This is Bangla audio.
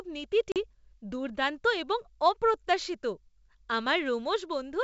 নীতিটি দুর্দান্ত এবং অপ্রত্যাশিত। আমার রোমশ বন্ধুর